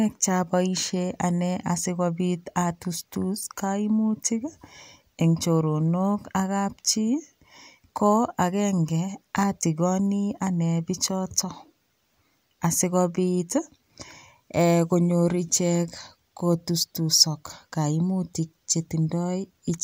choboisien anne asigopit atustus kaimutik eng choronok ak kapchi, ko agenge atigoni anne biichoto asigopit ee konyor ichek kotustusok kaimutik che tindoi